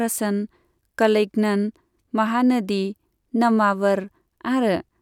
महारसन, कलैग्नन, महानदी, नम्मावर आरो